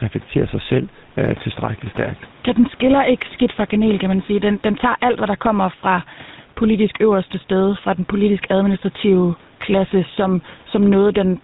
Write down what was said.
reflekterer sig selv øh, tilstrækkeligt stærkt. Så den skiller ikke skidt fra kanel, kan man sige. Den, den tager alt, hvad der kommer fra politisk øverste sted, fra den politisk administrative klasse, som, som noget, den,